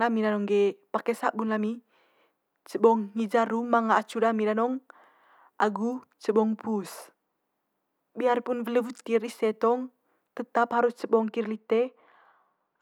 dami danong ge pake sabun lami cebong hi jarum manga acu dami danong agu cebong pus, biarpun welewutir ise tong tetap harus cebong ki'r lite